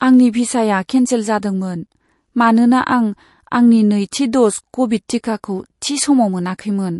आंनि भिसाया केन्सेल जादोंमोन, मानोना आं आंनि नैथि द'ज क'विड टिकाखौ थि समाव मोनाखैमोन।